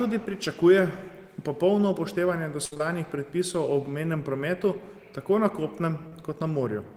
tudi pričakuje popolno upoštevanje dosedanjih predpisov o obmejnem prometu tako na kopnem kot na morju.